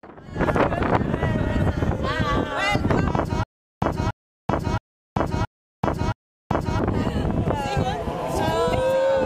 you